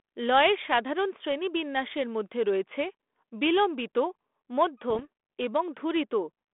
লয়ের সাধারণ শ্রেণিবিন্যাসের মধ্যে রয়েছে বিলম্বিত, মধ্যম এবং ধুরিত।